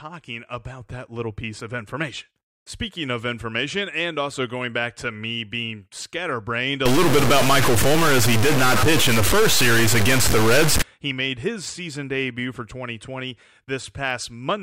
talking about that little piece of information. Speaking of information, and also going back to me being scatterbrained, a little bit about Michael Fulmer as he did not pitch in the first series against the Reds. He made his season debut for 2020 this past Monday